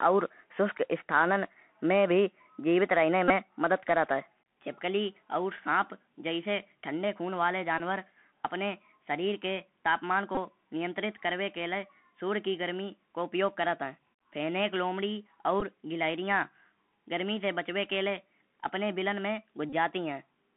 और सूस्क स्थानन में भी जीवित रहिने में मदद करत है। छिपकली और सांप जैसे ठंडे खून वाले जानवर अपने शरीर के तापमान को नियंत्रित करिबे के लाए सूर्य की गर्मी को उपयोग करत है। फेनेक लोमड़ी और गिलहरियां गर्मी से बचिबे के लाए अपने बिलन में घुस जाती है।